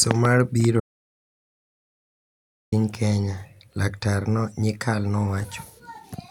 mar biro piny Kenya," Laktar Nyikal nowacho.